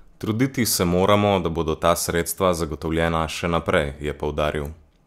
Truditi se moramo, da bodo ta sredstva zagotovljena še naprej, je poudaril.